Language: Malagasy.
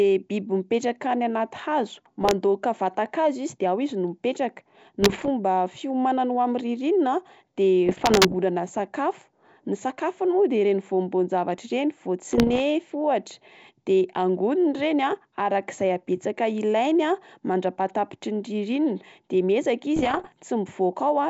de biby mipetraka any anaty hazo. Mandôka vata-kazo izy de ao izy no mipetraka. Ny fomba fiomanany ho amin'ny ririnina a de fanangonana sakafo, ny sakafony moa de ireny voambonin-javatra ireny voatsinefy ohatra, de angoniny ireny a arak'izay abetsaka ilainy a mandrapaha tapitry ny ririnina, de miezaka izy a tsy mivôka ao a